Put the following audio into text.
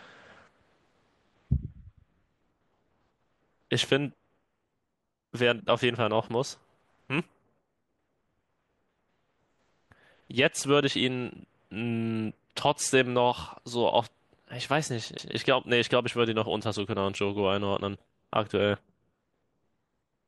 Ich finde, wer auf jeden Fall noch muss. Hm? Jetzt würde ich ihn mh, trotzdem noch so auf. Ich weiß nicht. Ich glaube, nee, ich glaube, ich würde ihn noch unter Sukuna und Jogo einordnen. Aktuell.